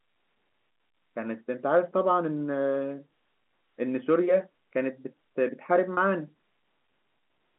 كانت انت عارف طبعا ان ان سوريا كانت بت بتحارب معانا